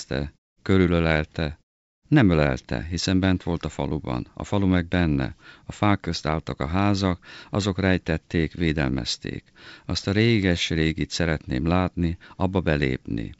körülölelte, nem ölelte, hiszen bent volt a faluban, a falu meg benne. A fák közt álltak a házak, azok rejtették, védelmezték. Azt a réges régit szeretném látni, abba belépni.